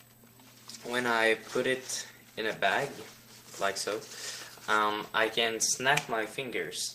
when I put it in a bag, like so, um, I can snap my fingers